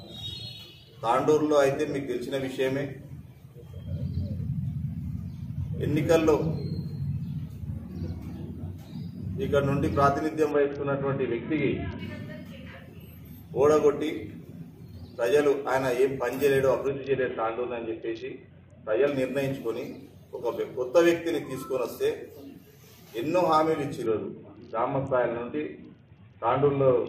తాండూరులో అయితే మీకు తెలిసిన విషయమే ఎన్నికల్లో ఇక్కడ నుండి ప్రాతినిధ్యం వహిస్తున్నటువంటి వ్యక్తికి ఓడగొట్టి ప్రజలు ఆయన ఏం పని చేయలేడు అభివృద్ధి చేయలేడు తాండూరు అని చెప్పేసి ప్రజలు నిర్ణయించుకొని ఒక కొత్త వ్యక్తిని తీసుకొని వస్తే ఎన్నో హామీలు ఇచ్చి ఈరోజు గ్రామ స్థాయి నుండి తాండూరులో